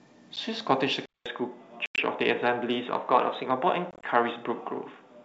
Swiss Cottage Secondary School Church of The Assemblies of God of Singapore and Carisbrooke Grove